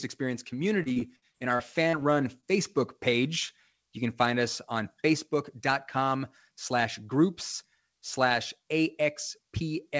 Experience community in our fan run Facebook page. You can find us on facebook.com slash groups slash AXPFG.